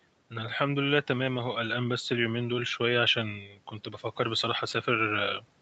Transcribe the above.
أنا الحمد لله تمام اهو قلقان بس اليومين دول شوية عشان كنت بفكر بصراحة أسافر آه،